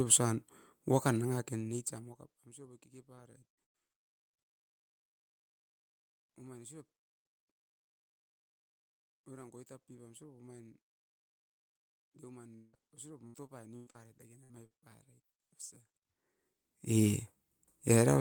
pep usan. Wakan nanga ken nitsam wakap am usabe keke parait, omain isiop oiram koitap pipanso omain deoman osirop motopai nimparait ai a namai parait osa, ni. Era ra